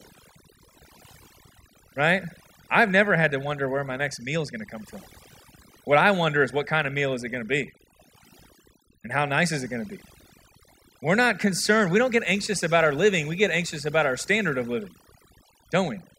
right? I've never had to wonder where my next meal is going to come from. What I wonder is what kind of meal is it going to be? And how nice is it going to be? We're not concerned. We don't get anxious about our living. We get anxious about our standard of living, don't we?